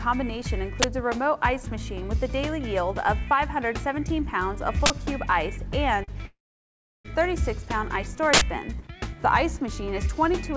combination includes a remote ice machine with a daily yield of 517 pounds of full cube ice and 536 pound ice storage bin. The ice machine is 22